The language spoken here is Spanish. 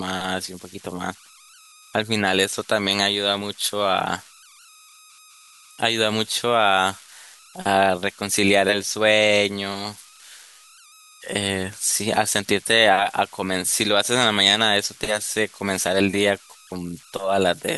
más y un poquito más. Al final eso también ayuda mucho a, ayuda mucho a, a reconciliar el sueño, eh, sí, a sentirte a, a comenzar, si lo haces en la mañana, eso te hace comenzar el día con todas las de